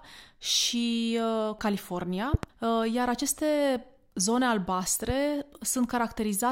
și uh, California, uh, iar aceste zone albastre sunt caracterizate